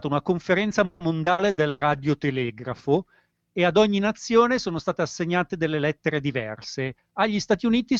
una conferenza mondiale del radiotelegrafo e ad ogni nazione sono state assegnate delle lettere diverse. Agli Stati Uniti